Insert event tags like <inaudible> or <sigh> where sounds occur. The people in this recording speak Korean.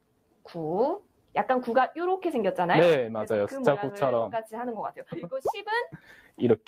9. 약간 구가 이렇게 생겼잖아요. 네, 맞아요. 그 숫자 구처럼 똑같이 하는 것 같아요. 그리고 10은 <laughs> 이렇게요.